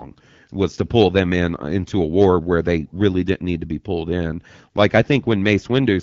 was to pull them in into a war where they really didn't need to be pulled in like i think when mace windu